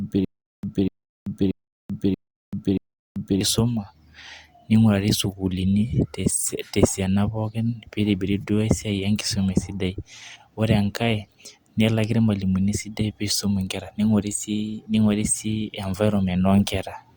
piitobiri enkisuma, ningurari isukuulini te se te siana pookin piitibiri duo ai siai enkisuma esidai. Ore enkae nelaki irmalimuni esidai piisum inkera ning'ori sii ning'urari sii environment oo nkera